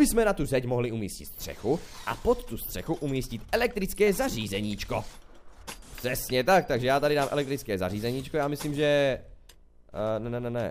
jsme na tu zeď mohli umístit střechu a pod tu střechu umístit elektrické zařízeníčko. Přesně tak, takže já tady dám elektrické zařízeníčko, já myslím, že... Uh, ne, ne, ne, ne,